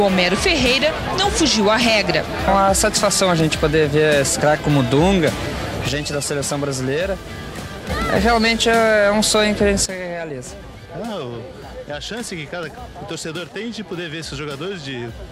Homero Ferreira não fugiu à regra. É uma satisfação a gente poder ver esse craque como Dunga, gente da seleção brasileira. É, realmente é um sonho que a gente realiza. Não, ah, é a chance que cada torcedor tem de poder ver esses jogadores de